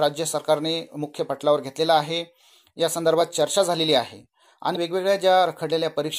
राज्य सरकारने मुख्य पटलावर घेतलेला आहे या संदर्भात चर्चा झालेली आहे वेगवेगळ्या ज्या रखडलेल्या परीक्षा